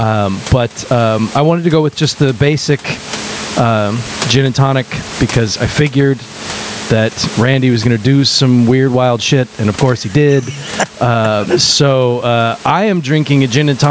Um, but um, I wanted to go with just the basic um, gin and tonic because I figured that Randy was going to do some weird, wild shit, and of course he did. uh, so uh, I am drinking a gin and